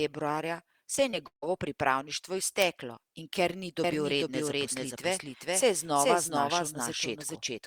Februarja se je njegovo pripravništvo izteklo in ker ni dobil redne zaposlitve, se je znova znašel na začetku.